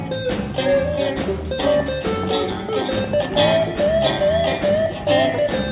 it.